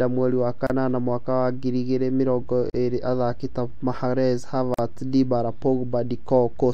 mweri wa kanana mwaka wa ngiri igĩrĩ mĩrongo ĩrĩ athaki ta Magalhaes, Havertz, Dybala, Pogba, Doucoure, Costa